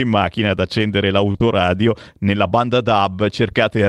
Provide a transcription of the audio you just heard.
in macchina ad accendere l'autoradio nella banda DAB, cercate